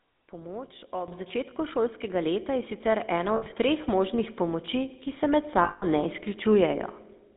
Pomoč ob začetku šolskega leta je sicer ena od treh možnih pomoči, ki se med sabo ne izključujejo.